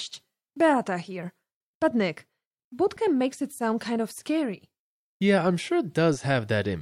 Beata here. But Nick, bootcamp makes it sound kind of scary. Yeah, I'm sure it does have that